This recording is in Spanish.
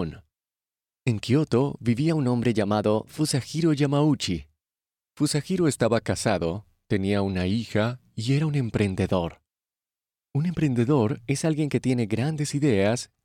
En Kioto vivía un hombre llamado Fusahiro Yamauchi. Fusahiro estaba casado, tenía una hija y era un emprendedor. Un emprendedor es alguien que tiene grandes ideas